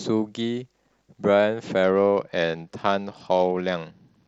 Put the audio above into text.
Sun Gee Brian Farrell and Tan Howe Liang